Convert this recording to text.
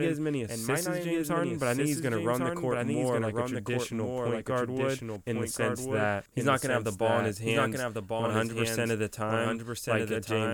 and might not even get as many assists as James Harden, but I think he's going to run the court more like a traditional point guard would in the sense that he's not going to have the ball in his hands 100% of the time